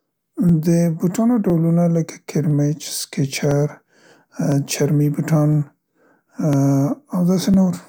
د بوټانو ډولونه لکه کرمیچ، سکیچر، چرمي بوټان او داسې نور.